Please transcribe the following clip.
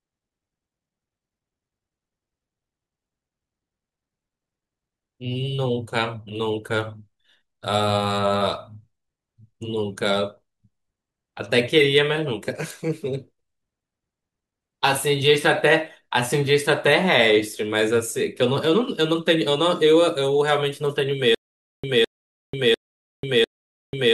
Nunca, nunca. ah, nunca. Até queria, mas nunca. Assim, de extrater... assim, de extraterrestre, mas assim, que eu não, eu não, eu não tenho, eu não, eu, eu realmente não tenho medo